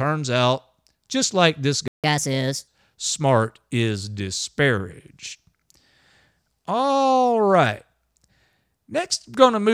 turns out, just like this guy says, smart is disparaged. All right. Next, I'm going to